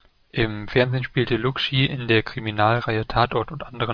Im Fernsehen spielte Lukschy in der Kriminalreihe Tatort und anderen